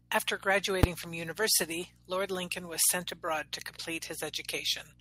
After graduating from university, Lord Lincoln was sent abroad to complete his education.